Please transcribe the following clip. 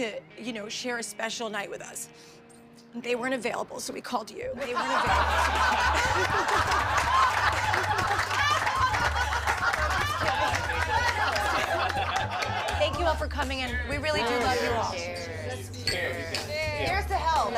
to, you know, share a special night with us. They weren't available, so we called you. Thank you all for coming in. We really do love you all. Cheers. Cheers. Here's to hell.